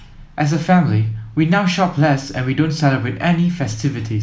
as a family we now shop less and we don't celebrate any festivities